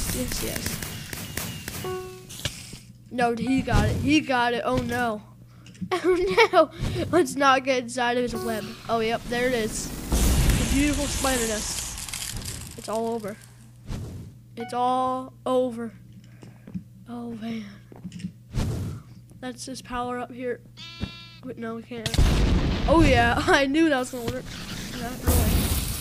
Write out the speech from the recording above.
yes, yes. No, he got it. He got it. Oh, no. Oh, no. Let's not get inside of his web. Oh, yep. There it is. The beautiful spider nest. It's all over. It's all over. Oh, man. That's his power up here. Wait, no, we can't. Oh, yeah. I knew that was going to work